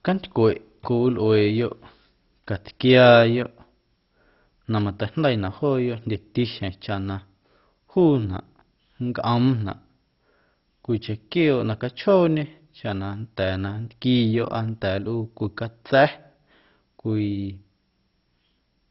Cantycweꞌ cwiwilꞌueeꞌeyoꞌ catquiaayoꞌ na mateijndeiinaꞌ jooyoꞌ jndyeti xjeⁿ chaꞌ na juunaꞌ nncꞌoomnaꞌ cwiicheⁿ quiooꞌ na cachjooñe chaꞌ na nnda̱a̱ na nntquiiyoꞌ aa nnda̱a̱ nlꞌuu cwii catsa̱, cwii